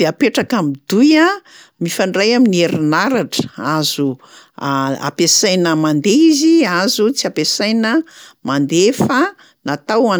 apetraka am'douille a mifandray amin'ny herinaratra, azo ampiasaina mandeha, azo tsy ampiasaina mandeha fa natao